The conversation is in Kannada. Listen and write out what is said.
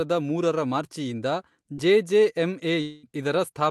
ಮೂರರ ಮಾರ್ಚಿಯಿಂದ ಜೆಜೆಎಂಎಎನ್ ಇದರ